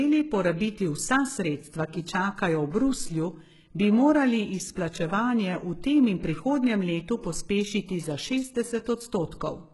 porabiti vsa sredstva, ki čakajo v Bruslju, bi morali izplačevanje v tem in prihodnjem letu pospešiti za šestdeset odstotkov.